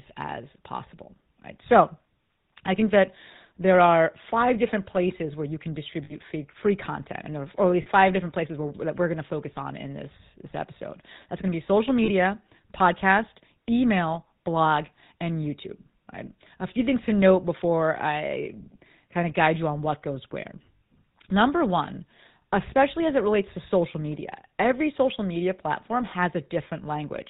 as possible. Right? So I think that there are five different places where you can distribute free, free content, and there are, or at least five different places where, that we're going to focus on in this this episode. That's going to be social media, podcast, email, blog, and YouTube. Right? A few things to note before I kind of guide you on what goes where. Number one, especially as it relates to social media. Every social media platform has a different language.